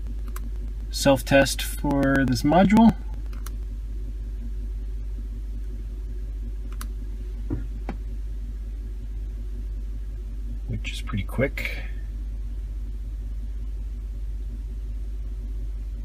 self-test for this module. quick.